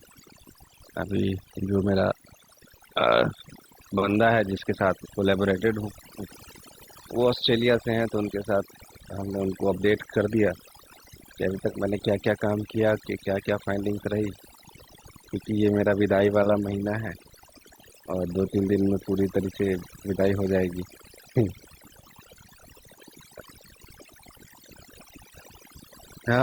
अभी जो मेरा अ, बंदा है जिसके साथ कोलेबोरेटेड हूँ वो ऑस्ट्रेलिया से हैं तो उनके साथ हमने उनको अपडेट कर दिया कि अभी तक मैंने क्या क्या काम किया कि क्या क्या फाइंडिंग्स रही क्योंकि ये मेरा विदाई वाला महीना है और दो तीन दिन में पूरी तरह से विदाई हो जाएगी हाँ